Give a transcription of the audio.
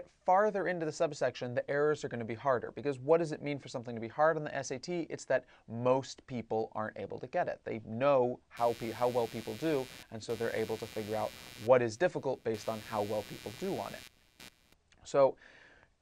farther into the subsection, the errors are going to be harder. Because what does it mean for something to be hard on the SAT? It's that most people aren't able to get it. They know how, how well people do, and so they're able to figure out what is difficult based on how well people do on it. So